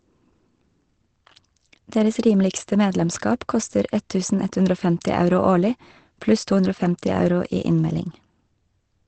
Deres rimeligste medlemskap koster 1150 euro årlig pluss 250 euro i innmelding.